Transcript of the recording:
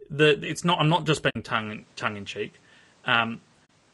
the it's not. I'm not just being tongue tongue in cheek. Um,